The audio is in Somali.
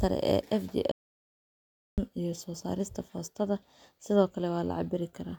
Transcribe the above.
sare ee FGF iyo soo saarista fosfatada sidoo kale waa la cabbiri karaa.